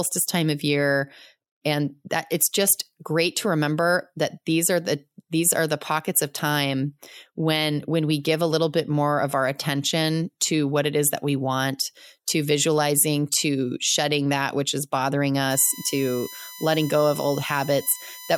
solstice time of year and that it's just great to remember that these are the these are the pockets of time when when we give a little bit more of our attention to what it is that we want to visualizing to shedding that which is bothering us to letting go of old habits that